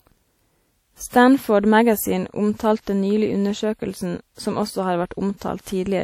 Stanford magazine omtalte nylig undersøkelsen, som også har vært omtalt tidligere.